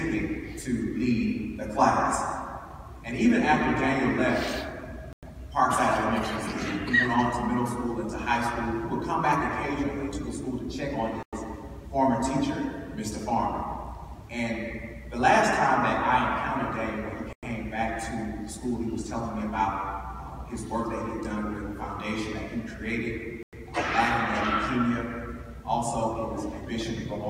activity, to lead the class. And even after Daniel left Parkside Elementary School, he went on to middle school and to high school, he would come back occasionally to the school to check on his former teacher Mr. Farmer. And the last time that I encountered Dave, when he came back to school, he was telling me about uh, his work that he had done with the foundation that he created, back in leukemia, also was ambition to go